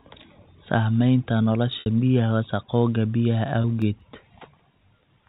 Saamaynta nolosha biyaha wasakhowga biyaha awgeed.